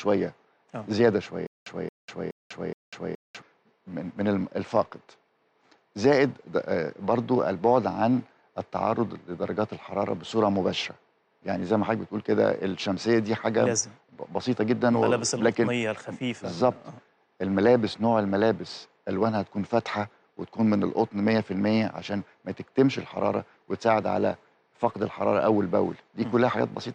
شويه آه. زياده شويه من من الفاقد زائد آه، برضو البعد عن التعرض لدرجات الحراره بصوره مباشره يعني زي ما حضرتك بتقول كده الشمسيه دي حاجه لازم. بسيطه جدا الملابس و... القطنيه الخفيفه بالظبط الملابس نوع الملابس الوانها تكون فاتحه وتكون من القطن 100% عشان ما تكتمش الحراره وتساعد على فقد الحراره اول باول دي كلها حاجات بسيطه